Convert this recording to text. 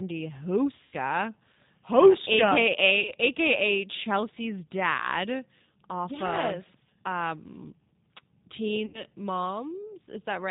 Randy Houska, uh, Houska, uh, aka aka Chelsea's dad, off yes. of um, teen moms is that